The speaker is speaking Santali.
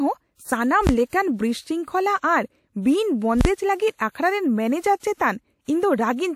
ᱨᱮᱦᱚᱸ, ᱥᱟᱱᱟᱢ ᱞᱮᱠᱟᱱ ᱵᱤᱥᱨᱤᱝᱠᱷᱚᱞᱟ ᱟᱨ ᱵᱤᱱᱼ ᱵᱚᱱᱫᱮᱡ ᱞᱟᱹᱜᱤᱫ ᱟᱠᱷᱟᱲᱟ ᱨᱮᱱ ᱢᱚᱱᱮᱡᱟᱨ ᱪᱮᱛᱟᱱ ᱤᱧ ᱫᱚ ᱨᱟᱹᱜᱤᱧ